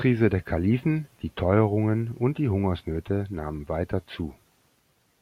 der Kalifen, die Teuerungen und die Hungersnöte nahmen weiter zu.